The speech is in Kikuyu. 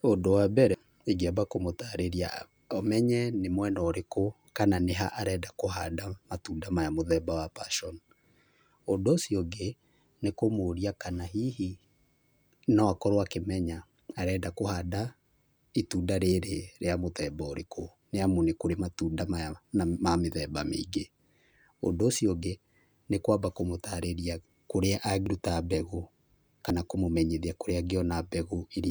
Ũndũ wa mbere ingĩamba kũmũtarĩria amenye nĩ mwena ũrĩkũ kana nĩha arenda kũhanda matunda maya mũthemba wa passion. Ũndũ ũcio ũngĩ, nĩ kũmũria kana hihi no akorwo akĩmenya arenda kũhanda itunda rĩrĩ rĩa mũthemba ũrĩkũ, nĩamu nĩ kũrĩ matunda maya ma mĩthemba mĩingĩ. Ũndũ ũcio ũngĩ , nĩ kwamba kũmũtarĩria kũrĩa angĩruta mbegũ kana kũmũmenyithia kũrĩa angĩona mbegũ iria